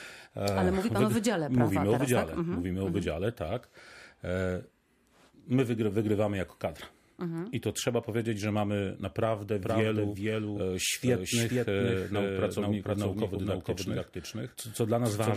Ale mówi pan o Wydziale Prawa Mówimy teraz, o Wydziale, tak? mhm. mówimy o mhm. Wydziale, tak my wygry, wygrywamy jako kadra. Mhm. I to trzeba powiedzieć, że mamy naprawdę wielu e, świetnych e, pracowników naukowo-dydaktycznych, co, co dla nas